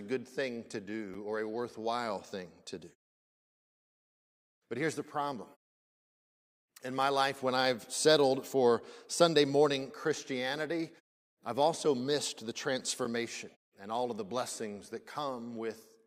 good thing to do or a worthwhile thing to do. But here's the problem in my life when I've settled for Sunday morning Christianity, I've also missed the transformation and all of the blessings that come with